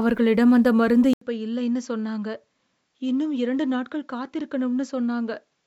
அவர்களிடம் அந்த மருந்து இப்ப இல்லைன்னு சொன்னாங்க. இன்னுமட் இரண்டு நாட்கள் காத்திருக்கனும்னு சொன்னாங்க.